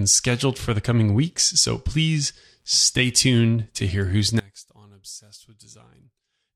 scheduled for the coming weeks, so please stay tuned to hear who's next on Obsessed with Design.